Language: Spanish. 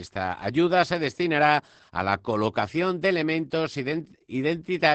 Esta ayuda se destinará a la colocación de elementos identitarios